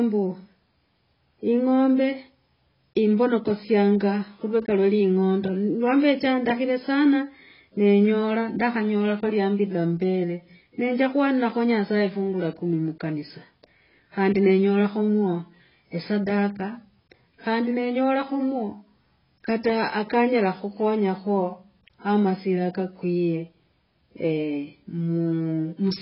mbu, ing’ombe imbonokosianga khuluveka iwa lingondo iwa mbecha ndakhr sana nenyola ndakhanyolhako lyambila mavele. Nenja khuanilakho nyasaye fungu la kumi mukanisa khandi nenyolakhomwa esadaka. Khandi nenyolakhomwo kata ka nyela khukhonyakho ha masira kakwire